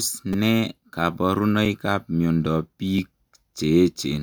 nee kabarunoik ap miondop piik cheechen?